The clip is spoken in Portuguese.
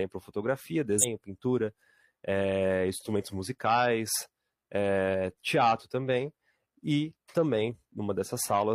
exemplo, fotografia, desenho, pintura, é, instrumentos musicais, é, teatro também, e também, numa dessas